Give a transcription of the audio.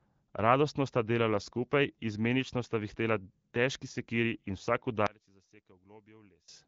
Radostno sta delala skupaj, izmenično sta vihtela težki sekiri in vsak udarec je zasekal globlje v les.